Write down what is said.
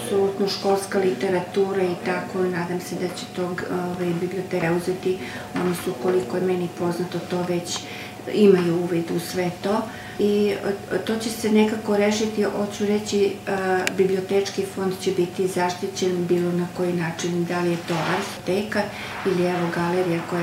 apsolutno školska literatura i tako, nadam se da će to ovaj, biblioteka preuzeti. Oni su, koliko je meni poznato, to već imaju uvid u sve to i e, to će se nekako rešiti, hoću reći, e, bibliotečki fond će biti zaštićen bilo na koji način, da li je to arhiv, biblioteka ili evo galerija koja